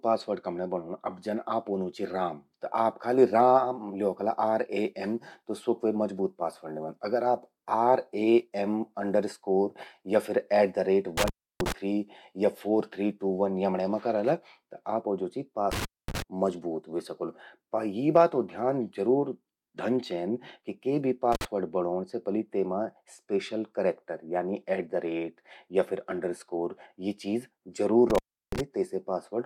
पासवर्ड कनके बणौण। अब जन आपो नूं चि राम। त आप खालि राम ल्यौखला जन आर ए एम, ते स्वो क्वे मजबूत पासवर्ड नि व्हंद। अगर आप आर ए एम अंडरस्कोर या फिर एट द रेट थ्री या फोर थ्री टी वन यमण्ये मां करला। आपो ज्वो चि पासवर्ड मजबूत व्हे सकोलु। अर यूं बातो ध्यान जरूर धन चेंद कि के भी पासवर्ड बणौंण से पलि तेमा स्पेशल करेक्टर यानी एट द रेट या फिर अंडरस्कोर। यी चीज जरूर ते से पासवर्ड